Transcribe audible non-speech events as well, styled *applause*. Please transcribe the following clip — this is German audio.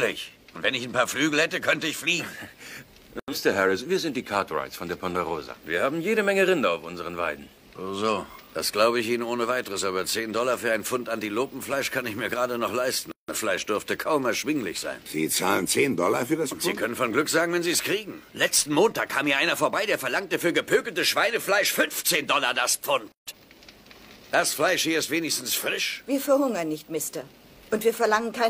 Und wenn ich ein paar Flügel hätte, könnte ich fliegen. *laughs* Mr. Harris, wir sind die Cartwrights von der Ponderosa. Wir haben jede Menge Rinder auf unseren Weiden. So, so. Das glaube ich Ihnen ohne weiteres, aber 10 Dollar für ein Pfund Antilopenfleisch kann ich mir gerade noch leisten. Fleisch dürfte kaum erschwinglich sein. Sie zahlen 10 Dollar für das Pfund? Sie können von Glück sagen, wenn Sie es kriegen. Letzten Montag kam hier einer vorbei, der verlangte für gepökeltes Schweinefleisch 15 Dollar das Pfund. Das Fleisch hier ist wenigstens frisch. Wir verhungern nicht, Mister. Und wir verlangen keine